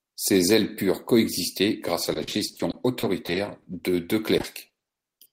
Ces ailes purent coexister grâce à la gestion autoritaire de de Clercq.